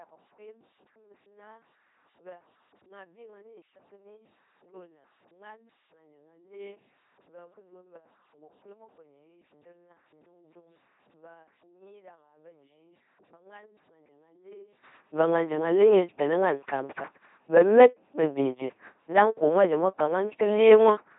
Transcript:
kɨ kwem kɨ mɨsna, ɓe bi ne nga ni nshɨk kɨni ɗo, ngan nga jɨ nga le, ɓe kɨ ɗom ɓe ngò kwem mwa pò ji dɨr na dung-dung. Ɓa nyi ɗak-a ɓe ji ɓe ngan nga jɨ nga le, ɓe nga jɨ nga lɨ nyɨ teni ngan nkam ka. Ɓe met ɓe be jɨ. Ɗang kome mwa ka nga kɨ le mwa,